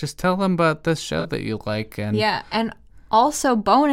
just tell them about this show that you like and Yeah, and also bonus,